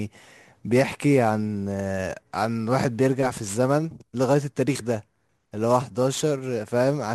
بيحكي عن آه، عن واحد بيرجع في الزمن لغاية التاريخ ده اللي هو 11 فاهم